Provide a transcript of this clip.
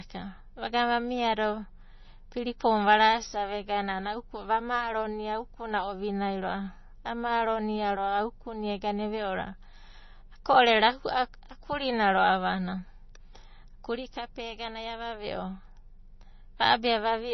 vaka, vaga vamiado piripouna varasa vegana, vamarona, aukuna ovinai, amaronia aukunia egana eve'o, ako'ore akurina ro'ava a'anana, kuri kapea egana eve'o, ako'ore akurina ro'ava a'anana, kuri kapea egana ai ava ve'oa va'abia va